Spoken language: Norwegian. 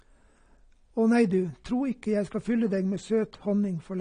- Åh nei du , tro ikke jeg skal fylle deg med søt honning for